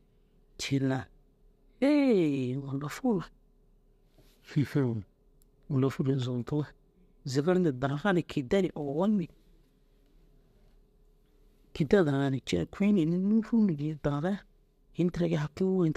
ciin mûlofur mûlofur ini zundu zigir ni dinare ni kidde ni owonni kidde ni danare ni ciiru kuyin ini môfuni ini danare ini tira gii hagiŋoo in